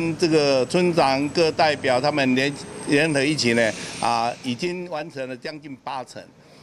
跟这个村长各代表他们联联合一起呢啊，已经完成了将近八成。